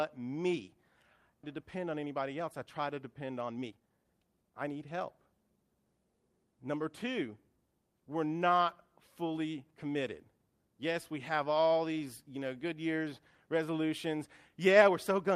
me? to depend on anybody else. I try to depend on me. I need help. Number 2, we're not fully committed. Yes, we have all these, you know, good years, resolutions. Yeah, we're so gung